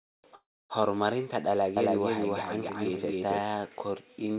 Horumarinta dalagyadu waxay gacan ka geysataa kordhinta